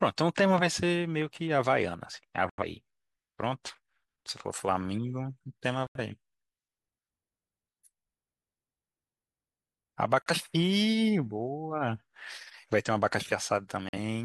Pronto, então o tema vai ser meio que Havaiana, assim. Havaí. Pronto. Se for Flamengo, o tema é Havaí. Abacaxi, boa. Vai ter um abacaxi assado também.